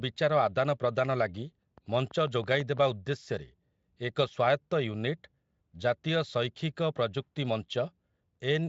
ବିଚାର ଆଦାନ ପ୍ରଦାନ ଲାଗି ମଞ୍ଚ ଯୋଗାଇ ଦେବା ଉଦ୍ଦେଶ୍ଯରେ ଏକ ସ୍ୱାୟତ୍ତ ୟୁନିଟ୍, ଜାତୀୟ ଶୈକ୍ଷିକ ପ୍ରଯୁକ୍ତି ମଞ୍ଚ ଏନ୍